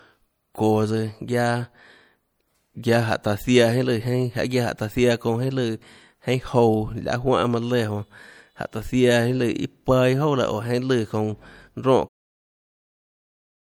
guã çoå tsøã guiaâ guiaâ jánhå taã ziaã jeinhâ lùã jeinhâ guiaâ jánhå taã ziaã çounã jeinhâ lùã jeinhâ jouã laê juánhã manã léã jonã jánhå taã ziaã jeinhâ lùã iâ paâ iâ jouà laã oå jeinhâ lùã çounã roè çounã guéâ jeinhâ lùã iâ líã çóâ tsouã